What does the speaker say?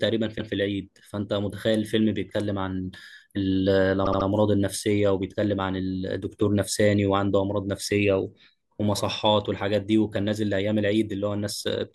تقريبا في العيد فانت متخيل الفيلم بيتكلم عن ال- الامراض النفسيه وبيتكلم عن الدكتور نفساني وعنده امراض نفسيه و- ومصحات والحاجات دي وكان نازل لايام العيد اللي هو الناس بتبقى